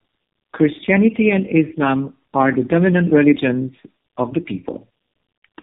Christianity and Islam are the dominant religions of the people.